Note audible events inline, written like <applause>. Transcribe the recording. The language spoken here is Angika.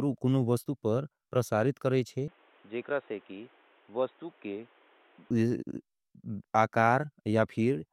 कुनु वस्तु पर प्रसारित करेच्छे। जेकरा से कि वस्तु के <hesitation> आकार या फिर